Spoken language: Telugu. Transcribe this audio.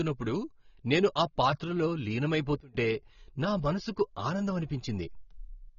జరుగుతున్నప్పుడు నేను ఆ పాత్రలో లీనమైపోతుంటే నా మనసుకు ఆనందం అనిపించింది.